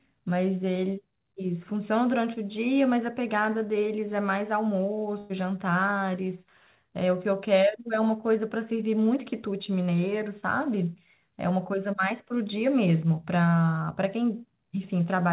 Mas eles funcionam durante o dia, mas a pegada deles é mais almoço, jantares. É, o que eu quero é uma coisa para servir muito quitute mineiro, sabe? É uma coisa mais para o dia mesmo, para para quem, enfim, trabalha